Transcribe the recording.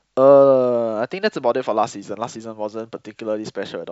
uh I think that is about it for last season last season wasn't particularly special at all